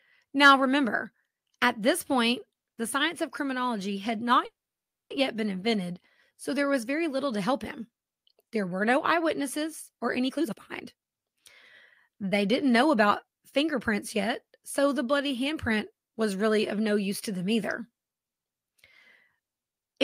Now, remember, at this point, the science of criminology had not yet been invented, so there was very little to help him. There were no eyewitnesses or any clues left behind. They didn't know about fingerprints yet, so the bloody handprint was really of no use to them either.